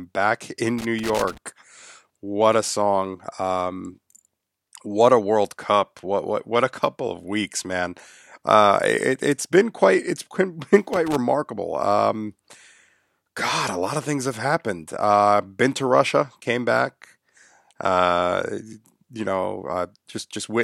back in New York. What a song! Um, what a World Cup! What what what a couple of weeks, man. Uh, it, has been quite it's been quite remarkable. Um, God, a lot of things have happened. Uh, been to Russia, came back you know, uh, just just